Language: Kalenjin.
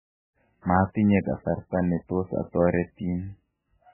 matinye kasarta ne tos atoretin